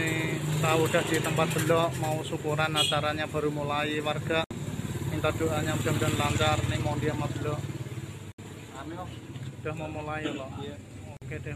kita udah di tempat belok mau syukuran acaranya baru mulai warga minta doanya mudah-mudahan lancar nih mau dia mau belok Amin anu, udah mau mulai ya loh iya. oke deh